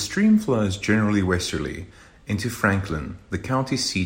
stream flows generally westerly into Franklin, the county seat